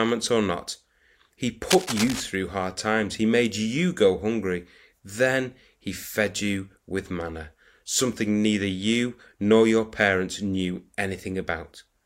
commandments or not. He put you through hard times. He made you go hungry. Then He fed you with manna, something neither you nor your parents knew anything about.